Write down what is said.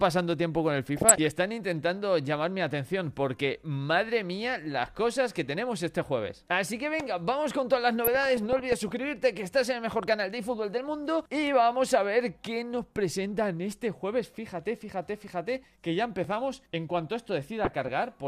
pasando tiempo con el FIFA y están intentando llamar mi atención porque, madre mía, las cosas que tenemos este jueves. Así que venga, vamos con todas las novedades. No olvides suscribirte que estás en el mejor canal de eFootball del mundo y vamos a ver qué nos presentan este jueves. Fíjate, fíjate, fíjate que ya empezamos en cuanto esto decida cargar